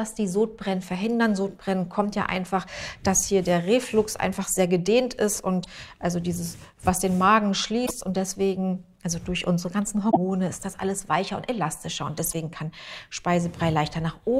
dass die Sodbrennen verhindern. Sodbrennen kommt ja einfach, dass hier der Reflux einfach sehr gedehnt ist und also dieses, was den Magen schließt und deswegen also durch unsere ganzen Hormone ist das alles weicher und elastischer und deswegen kann Speisebrei leichter nach